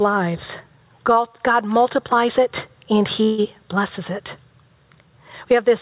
lives. God, God multiplies it and He blesses it. We have this